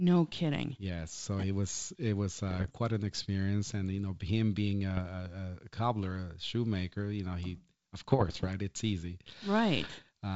No kidding. Yes, so it was it was uh, quite an experience, and you know him being a, a, cobbler, a shoemaker, you know he of course right, it's easy, right.